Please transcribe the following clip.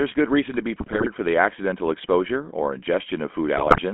there's good reason to be prepared for the accidental exposure or ingestion of food allergens.